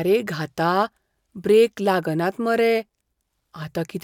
आरे घाता, ब्रेक लागनात मरे. आतां कितें